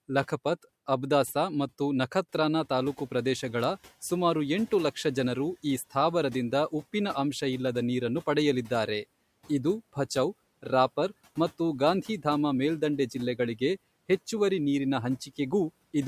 ಲಖಪತ್, ಅಬ್ದಾಸಾ ಮತ್ತು ನಖತ್ರಾನಾ ತಾಲೂಕು ಪ್ರದೇಶಗಳ ಸುಮಾರು ಎಂಟು ಲಕ್ಷ ಜನರು ಈ ಸ್ಥಾವರದಿಂದ ಉಪ್ಪಿನ ಅಂಶ ಇಲ್ಲದ ನೀರನ್ನು ಪಡೆಯಲಿದ್ದಾರೆ, ಇದು ಭಚೌ, ರಾಪರ್ ಮತ್ತು ಗಾಂಧಿಧಾಮ ಮೇಲ್ದಂಡೆ ಜಿಲ್ಲೆಗಳಿಗೆ ಹೆಚ್ಚುವರಿ ನೀರಿನ ಹಂಚಿಕೆಗೂ ಇದು